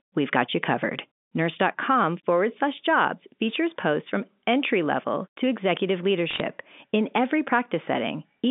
we've got you covered. Nurse.com forward slash jobs features posts from entry level to executive leadership in every practice setting,